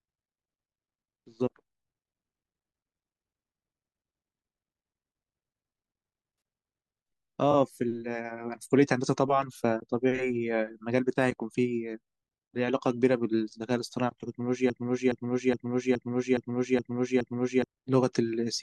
بالظبط اه في ال- في كليه هندسه طبعا فطبيعي المجال بتاعي يكون فيه ليه علاقه كبيره بالذكاء الاصطناعي والتكنولوجيا لغه السي